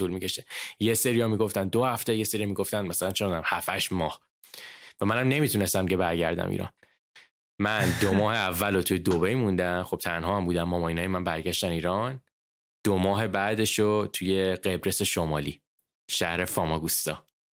طول میکشه یه سری ها میگفتن دو هفته یه سری میگفتن مثلا چون هفتش ماه و منم نمیتونستم که برگردم ایران من دو ماه اول و توی دوبهی موندم خب تنها هم بودم ماماینای من برگشتن ایران دو ماه بعدش رو توی قبرس شمالی شهر فاماگوستا